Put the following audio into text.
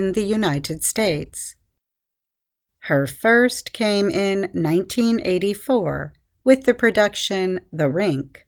the United States. Her first came in 1984 with the production The Rink.